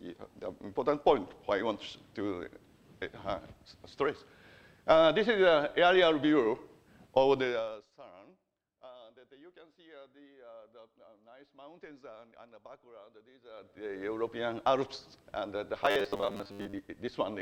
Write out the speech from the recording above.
the, the, important point I want to uh, stress. Uh, this is an aerial view of the uh, CERN. Uh, that you can see uh, the, uh, the uh, nice mountains and, and, the background. These are the European Alps, and the highest one must be the, this one